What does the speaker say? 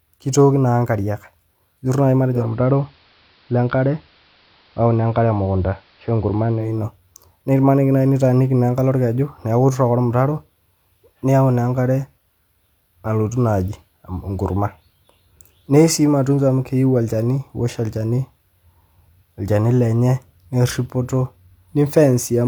keitooki naa nkariak, iturr naii matejo irmitarro le nkare au ne nkare e mukuntaa ashu inkurrumwa naa ino, nemaniki naa nitaaniki nkalo lkeju, naaku iturr ake irmitarro, niyau naa enkare alotu naaji enkurrumwa, neyeu sii matunzo amu keyeu olcheni, olcheni lenye, oripoto ninfence naa sii